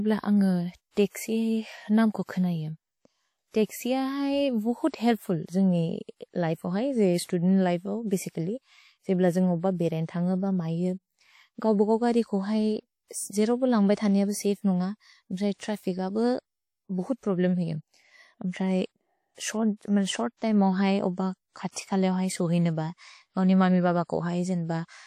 जिब्ल अन्ग् तेक्सि नाम् कोखेन इएम्। तेक्सि अ है वुहुत् हेल्प्फुल् जुन्ग् इ लिफे ओ है, जे स्तुदेन्त् लिफे ओ बसिचल्ल्य्। जिब्ल जुन्ग् ओब बेरेन् थन्ग ब मा इएम्। गौ बोगोगरि को है, जेरो बो लन्ग्बैथनेअ ब सफे नुन्ग। म्प्रए त्रफ्फिच ब वुहुत् प्रोब्लेम् हि इएम्। म्प्रए शोर्त् तै मौ है, ओब खति खलेव् है सोहिने ब। गौ नि ममि बब को है जिन्द् ब,